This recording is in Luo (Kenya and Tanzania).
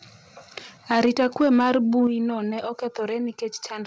Arita kwe mar mbuyino ne okethore nikech chandruok